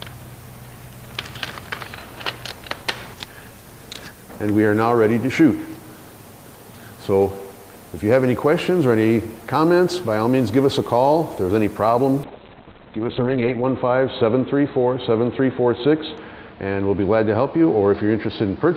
And we are now ready to shoot. So if you have any questions or any comments, by all means give us a call. If there's any problem, give us a ring, 815-734-7346 and we'll be glad to help you. Or if you're interested in